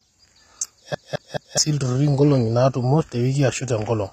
sii ilturrurri inkolong'i naatumo tewiki aashu tenkolong